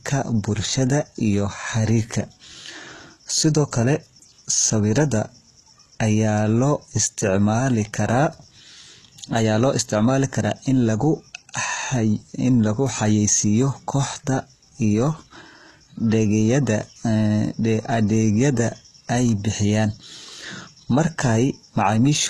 bulshada iyo xariirka, sawiirada ayaa loo isticmaali karaa in lagu xayeeysiyo kooxda iyo adeegyada aay bixiyaan.